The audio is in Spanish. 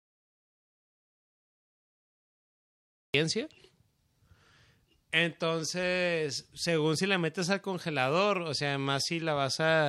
experiencia. Entonces, según si la metes al congelador, o sea, más si la vas a.